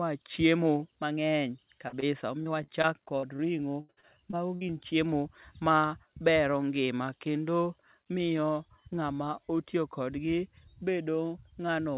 chiemo mang'eny kabisa. omiyowa chak kod ring'o. Mago gin chiemo mabero ngima kendo miyo ng'ama otiyo kodgi bedo ng'ano